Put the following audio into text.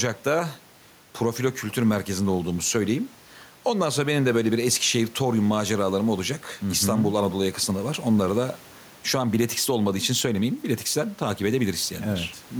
Ocak'ta Profilo Kültür Merkezi'nde olduğumu söyleyeyim. Ondan sonra benim de böyle bir Eskişehir Torium maceralarım olacak. Hı hı. İstanbul Anadolu yakasında var. Onları da şu an Biletix'te olmadığı için söylemeyeyim. Biletix'ten takip edebilir isteyenler. Evet. Bu